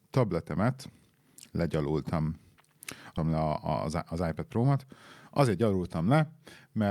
tabletemet legyalultam. le az iPad Pro-mat, azért gyalultam le,